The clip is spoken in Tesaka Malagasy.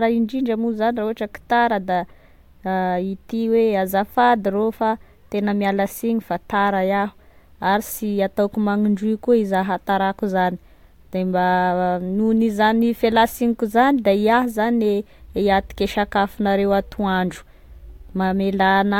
indrindra moa zany raha ohatry ke tara da ity hoe azafady rô fa tegna miala signy fa tara iaho ary sy ataoko magnindroy koa iza hatarako iza de mba noho izany fialasigniko za da iah zany gne e hiantoky e sakafonareo atoandro, mamelà agnahy